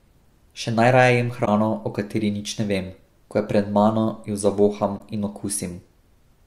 Še najraje jem hrano, o kateri nič ne vem, ko je pred mano, jo zavoham in okusim.